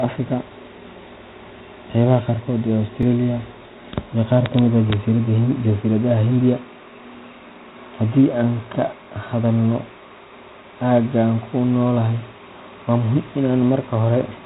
Afrika, qaybaha qaarkood ee Australia, iyo qaar ka mid ah jasiiradaha Hindiya. Haddii aan ka hadalno aagga aan ku noolahay, waa muhiim in aan marka hore